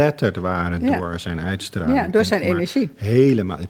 waren door zijn uitstraling. Ja, door zijn energie. Helemaal,